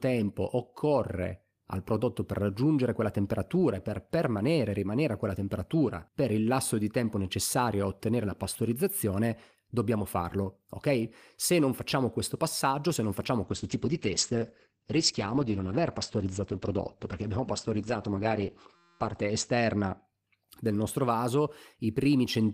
tempo occorre al prodotto per raggiungere quella temperatura e per permanere, rimanere a quella temperatura per il lasso di tempo necessario a ottenere la pastorizzazione dobbiamo farlo, ok? Se non facciamo questo passaggio, se non facciamo questo tipo di test, rischiamo di non aver pastorizzato il prodotto, perché abbiamo pastorizzato magari parte esterna del nostro vaso, i primi